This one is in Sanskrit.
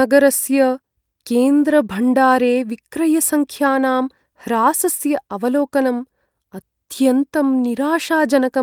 नगरस्य केन्द्रभण्डारे विक्रयसङ्ख्यानां ह्रासस्य अवलोकनम् अत्यन्तं निराशाजनकम्